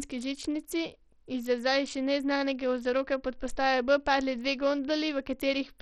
žičnici iz za zdaj še neznanega vzroka pod postajo B padli dve gondoli, v katerih